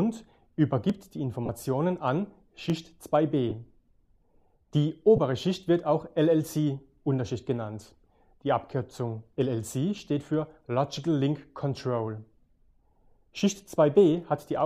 und übergibt die Informationen an Schicht 2b. Die obere Schicht wird auch LLC-Unterschicht genannt. Die Abkürzung LLC steht für Logical Link Control. Schicht 2b hat die